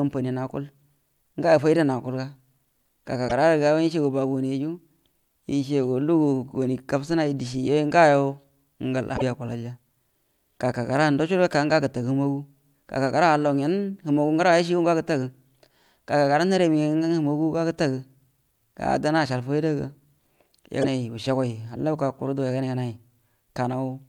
afafanin akual ngawa faydan ‘akual ga lugu goni kabcəana ayrə decie, yuo yu gawo ngala gaka kira ndaco guəro goga gəte gə numoguə, gaka kira allogyen humugu ngəra gəga gətego, gakə kira nahawami gyen humugu gəga gətegu, ngawo dan na acəal fayda ga, yagənay wucəayguau halla wuka kuru duguay yuganu.